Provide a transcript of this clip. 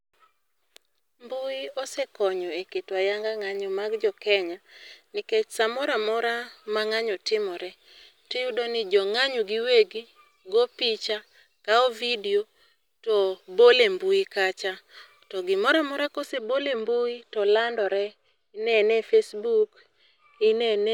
Mbui osekonyo e keto ayanga ngányo mag jo Kenya. Nikech saa moro amora ma ngányo timore, to iyudo ni jongányo giwegi, goyo picha, kao video to bolo e mbui kacha. To gimoro amora ka osebol e mbuil to landore, inene e facebook, inene